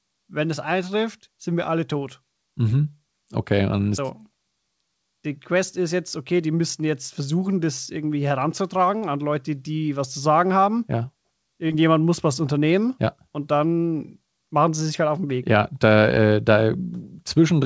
wenn es eintrifft, sind wir alle tot. Mhm. Okay, dann So. Die Quest ist jetzt, okay, die müssten jetzt versuchen, das irgendwie heranzutragen an Leute, die was zu sagen haben. Ja. Irgendjemand muss was unternehmen. Ja. Und dann machen Sie sich halt auf den Weg. Ja, da, äh, da zwischendrin